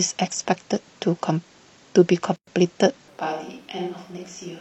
is expected to come to be completed by the end of next year